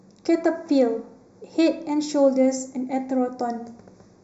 Cetaphil Head and Shoulders and Atherton